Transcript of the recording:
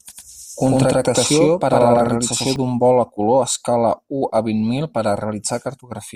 Contractació per a la realització d'un vol a color escala u a vint mil per a realitzar cartografia.